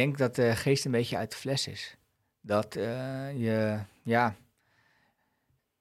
denk dat de geest een beetje uit de fles is. Dat eh, je, ja.